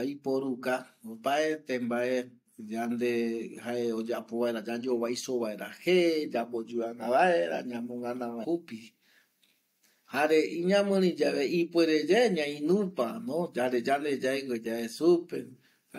yaiporuka opaete mbae yande jae oyapo vaera yayovaiso vaera je yamo yuvanga vaera yamo gana vaera jupi jare iñamuri yave ipuere yae ñainupa